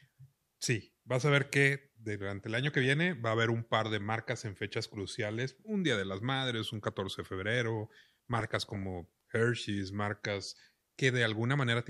Sí, vas a ver que durante el año que viene va a haber un par de marcas en fechas cruciales, un Día de las Madres, un 14 de febrero, marcas como Hershey's, marcas que de alguna manera